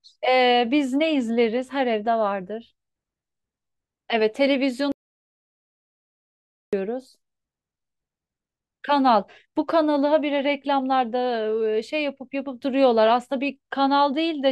e, biz ne izleriz? Her evde vardır. Evet, televizyonun duruyoruz. Kanal. Bu kanalı habire reklamlarda e, şey yapıp yapıp duruyorlar. Aslında bir kanal değil de